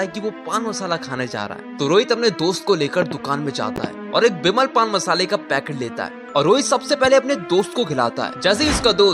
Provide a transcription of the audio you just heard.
है कि वो पान मसाला खाने जा रहा है तो रोहित अपने दोस्त को लेकर दुकान में जाता है और एक बिमल पान मसाले का पैकेट लेता है और रोहित सबसे पहले अपने दोस्त को खिलाता है जैसे ही उसका दोस्त